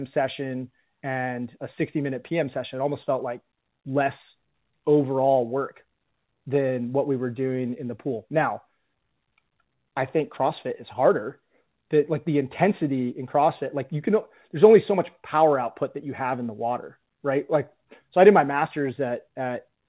session and a 60 minute PM session. It almost felt like less overall work than what we were doing in the pool. Now, I think CrossFit is harder that like the intensity in CrossFit, like you can, there's only so much power output that you have in the water, right? Like, so I did my master's at, at